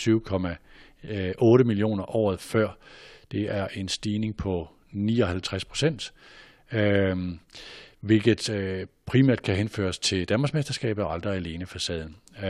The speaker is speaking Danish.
hed 26,8 millioner året før. Det er en stigning på 59 procent. Øh, hvilket øh, primært kan henføres til Danmarksmesterskabet og aldrig alene facaden.